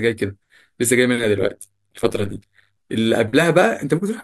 جاي كده لسه جاي منها دلوقتي الفترة دي اللي قبلها بقى انت ممكن تروح